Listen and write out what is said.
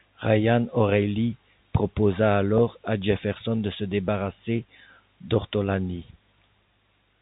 Ryan O'Reilly proposera alors à Jefferson de se débarrasser d'Ortolani.